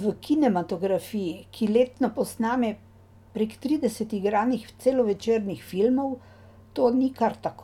V kinematografiji, ki letno posname prek trideset igranih celovečernih filmov, to ni kar